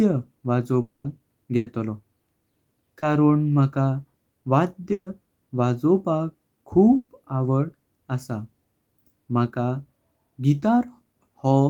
वाजोंक घेतलो कारण मका वाद्य वाजोपाक खूब आवड। असा मका गिटार हो